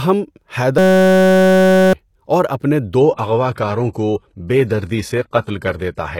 تاہم، حیدر اور اپنے دو اغوا کاروں کو بے دردی سے قتل کر دیتا ہے۔